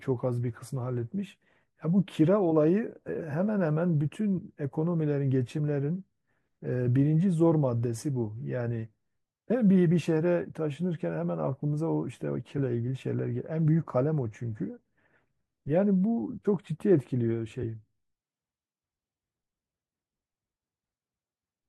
çok az bir kısmı halletmiş. Ya bu kira olayı hemen hemen bütün ekonomilerin, geçimlerin e, birinci zor maddesi bu. Yani hem bir, bir şehre taşınırken hemen aklımıza o işte o kirayla ilgili şeyler geliyor. En büyük kalem o çünkü. Yani bu çok ciddi etkiliyor şeyi.